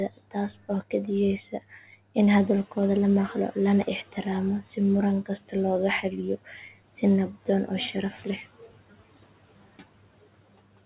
taas oo ka dhigeysa in hadalkooda la maqlo lana ixtiraamo si muran kasta loogu xalliyo si nabdoon oo sharaf leh.